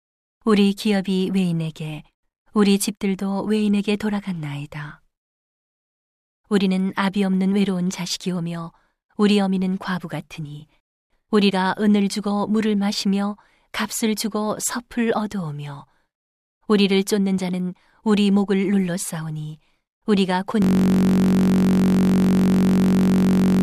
우리 기업이 외인에게 우리 집들도 외인에게 돌아갔나이다. 우리는 아비 없는 외로운 자식이 오며 우리 어미는 과부 같으니 우리라 은을 주고 물을 마시며 값을 주고 섭을 얻어오며 우리를 쫓는 자는 우리 목을 눌러 싸우니 우리가 우리가